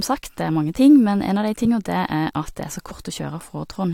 sagt, det er mange ting, men en av de tinga det er at det så kort å kjøre fra Trondheim.